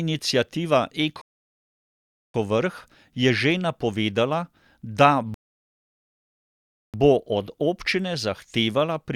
iniciativa Eko Vrh je že napovedala, da bo od občine zahtevala